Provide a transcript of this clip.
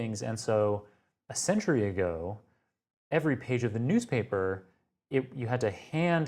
things. And so a century ago, every page of the newspaper, it, you had to hand